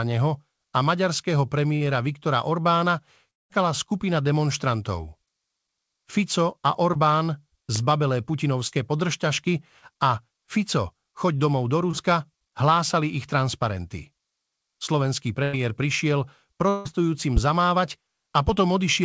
neho a maďarského premiéra Viktora Orbána čakala skupina demonstrantov. Fico a Orbán, zbabelé putinovské podržťašky a Fico, choď domov do Ruska, hlásali ich transparenty. Slovenský premiér prišiel protestujúcim zamávať a potom odišiel